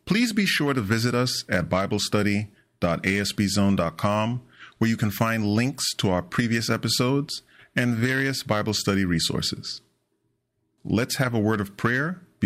Please be sure to visit us at BibleStudy.asbzone.com, where you can find links to our previous episodes and various Bible study resources. Let's have a word of prayer